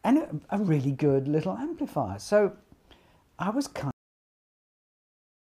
and a, a really good little amplifier. So I was kind